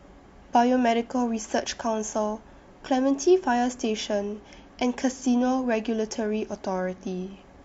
Biomedical Research Council Clementi Fire Station and Casino Regulatory Authority